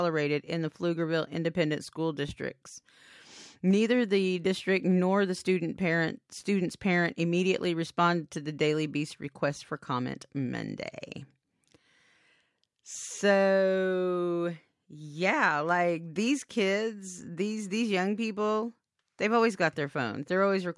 tolerated in the Pflugerville Independent School Districts. Neither the district nor the student parent student's parent immediately responded to the Daily Beast request for comment Monday. So yeah, like these kids, these these young people, they've always got their phones. They're always